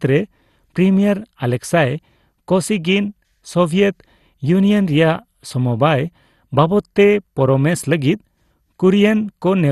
premiere Alexei Kosygin Soviet Union ᱨᱮᱭᱟᱜ ᱥᱚᱢᱚᱵᱟᱭ ᱵᱟᱵᱚᱫᱛᱮ ᱯᱚᱨᱟᱢᱮᱥ ᱞᱟᱹᱜᱤᱫ ᱠᱩᱨᱤᱭᱮᱱ ᱠᱚ ᱱᱮᱣᱛᱟ